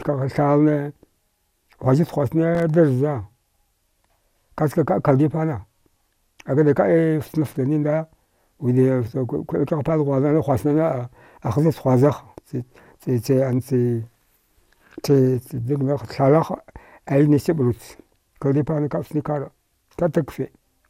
tkaga thalne husaid huwastane dazza kaska kaɗ kaldi pana akada kaɗi fchanaf dani ndaya wide kwilkiha pan ghualnana huwasnana ahaz nachhuwasa ha thalaha aya znische ɗruch kaldi bana kaɗ fchnikara ka dagkfe